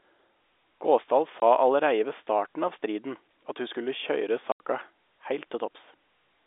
Gåsdal sa allereie ved starten av striden at ho skulle køyre saka heilt til topps.